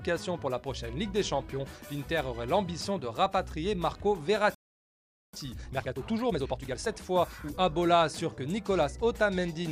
pour la prochaine Ligue des Champions, l'Inter aurait l'ambition de rapatrier Marco Verratti. Mercato toujours, mais au Portugal cette fois, où Abola assure que Nicolas Otamendi